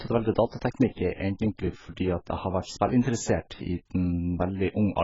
til at jeg valgte datateknikk, er egentlig fordi at jeg har vært spillinteressert i dn veldig ung